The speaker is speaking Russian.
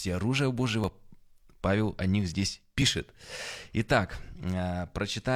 всеоружия Божьего Павел о них здесь пишет. Итак, э, прочитаем